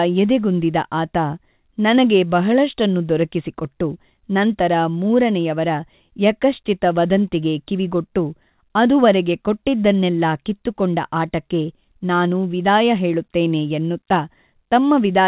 ಎದೆಗುಂದಿದ ಆತ, ನನಗೆ ಬಹಳಷ್ಟನ್ನು ದೊರಕಿಸಿಕೊಟ್ಟು, ನಂತರ ಮೂರನೆಯವರ ಯಃಕಶ್ಚಿತ ವದಂತಿಗೆ ಕಿವಿಗೊಟ್ಟು ಅದುವರೆಗೆ ಕೊಟ್ಟಿದ್ದನ್ನೆಲ್ಲ ಕಿತ್ತುಕೊಂಡ ಆಟಕ್ಕೆ ನಾನು ವಿದಾಯ ಹೇಳುತ್ತೇನೆ ಎನ್ನುತ್ತಾ ತಮ್ಮ